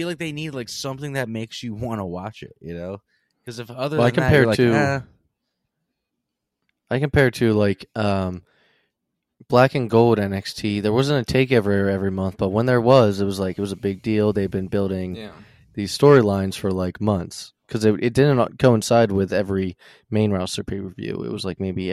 like they need like something that makes you want to watch it, you know? Because if other well, I compare that, to like, eh. I compare to like um Black and Gold NXT. There wasn't a takeover every month, but when there was, it was like it was a big deal. They've been building yeah. these storylines for like months because it, it didn't coincide with every main roster pay per view. It was like maybe